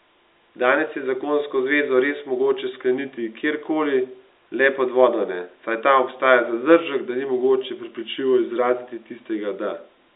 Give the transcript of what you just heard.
Danes je zakonsko zvezo res mogoče skleniti kjer koli, le pod vodo ne, saj tam obstaja zadržek, da ni mogoče prepričljivo izraziti tistega da.